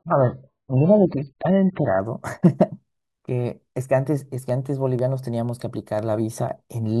A ver, mira que estoy tan enterado que es que antes, es que antes bolivianos teníamos que aplicar la visa en